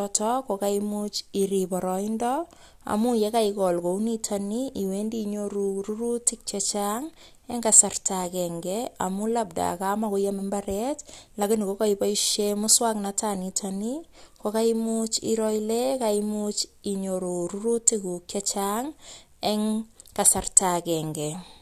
chotok ko kaimuch irip boroindo, amu yekaikol kou nitoni, iwendi inyoru rurutik che chang eng kasarta akenge, amu labda kamakoyome mbaret lakini ko kaiboisie muswoknotanitoni, ko kaimuch iro ile kaimuch inyoru rurutikuk che chang eng kasarta akenge.